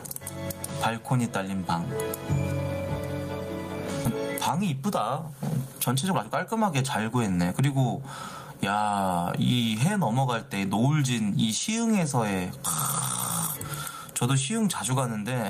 발코니 딸린 방 방이 이쁘다. 전체적으로 아주 깔끔하게 잘 구했네. 그리고 야, 이 해 넘어갈 때 노을진 이 시흥에서의 캬, 저도 시흥 자주 가는데